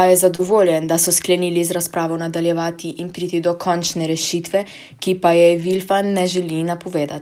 je zadovoljen, da so sklenili z razpravo nadaljevati in priti do končne rešitve, ki pa je Vilfan ne želi napovedovati.